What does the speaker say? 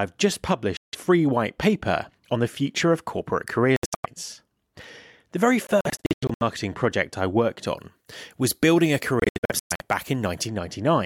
I've just published free white paper on the future of corporate career sites. The very first digital marketing project I worked on was building a careers website back in 1999.